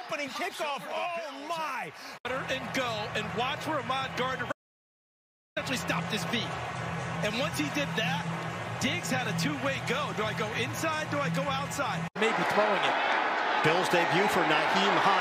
opening kickoff. Oh, my. And go, and watch where Ahmad Gardner, right essentially stopped his beat. And once he did that, Diggs had a two-way go. Do I go inside? Do I go outside? Maybe throwing it. Bills debut for Nyheim